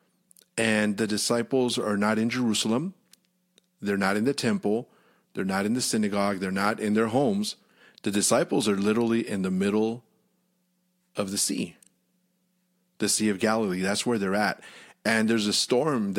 And the disciples are not in Jerusalem, they're not in the temple, they're not in the synagogue, they're not in their homes. The disciples are literally in the middle of the sea, the Sea of Galilee. That's where they're at. And there's a storm